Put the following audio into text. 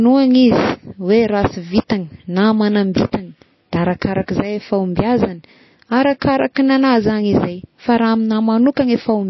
izy hoe rasy vintagna na manam-bitagna da arakarak'izay fahombiazagna arakarak'agnanazy any izay fa raha aminà manokagna i